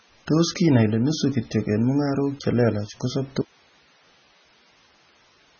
Tos kiinai ile nusu kityok en mung'arok che lelach, kosoptos